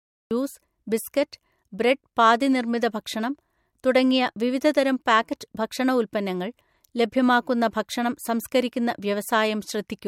Juice, biscuit, bread പാതിനിർമിത ഭക്ഷണം തുടങ്ങിയ വിവിധതരം പാക്കറ്റ് ഭക്ഷണ ഉൽപന്നങ്ങൾ ലഭ്യമാക്കുന്ന ഭക്ഷണം സംസ്കരിക്കുന്ന വ്യവസായം ശ്രദ്ധിക്കുക.